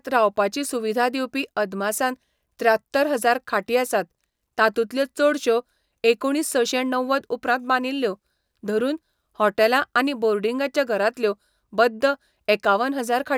रावपाची सुविधा दिवपी अदमासान त्र्यात्तर हजार खाटी आसात, तातूंतल्यो चडश्यो एकुणीसशें णव्वद उपरांत बांदिल्ल्यो, धरून हॉटेलां आनी बोर्डिंगाच्या घरांतल्यो बद्द एकावन हजार खाटी.